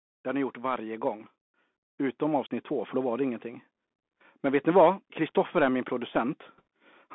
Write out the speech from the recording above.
Det har ni gjort varje gång. Utom avsnitt två, för då var det ingenting. Men vet ni vad? Kristoffer är min producent. Han